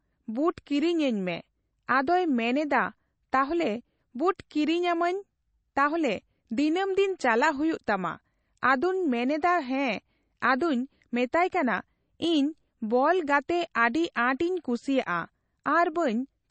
ᱵᱩᱴ ᱠᱤᱨᱤᱧ ᱟᱹᱧ ᱢᱮ ᱾ ᱟᱫᱚᱭ ᱢᱮᱱ ᱮᱫᱟ ᱛᱟᱦᱞᱮ ᱵᱩᱴ ᱠᱤᱨᱤᱧ ᱟᱹᱢᱟᱹᱧ ᱛᱟᱦᱞᱮ ᱫᱤᱱᱟᱹᱢ ᱫᱤᱱ ᱪᱟᱞᱟᱜ ᱦᱩᱭᱩᱜ ᱛᱟᱢᱟ ᱾ᱟᱫᱚᱧ ᱢᱮᱱ ᱮᱫᱟ ᱦᱮᱸ, ᱟᱫᱚᱧ ᱢᱮᱛᱟᱭ ᱠᱟᱱᱟ ᱤᱧ ᱵᱚᱞ ᱜᱟᱛᱮᱜ ᱟᱹᱰᱤ ᱟᱸᱴ ᱤᱧ ᱠᱩᱥᱤᱭᱟᱜᱼᱟ ᱟᱨ ᱵᱟᱹᱧ